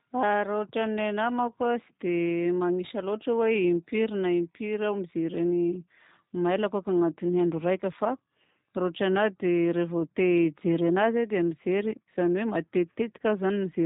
Raha ôtran'ny anahy manko a tsy dia manisa loatra aho hoe impiry na impiry aho mijery ny mailakako agnatin'ny andro raika fa raha ôtranahy dia revô te hijery anazy aho dia mijery. Izany hoe matetitetika aho zany mijery